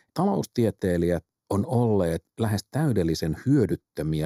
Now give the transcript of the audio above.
taloustieteilijät on olleet lähes täydellisen hyödyttömiä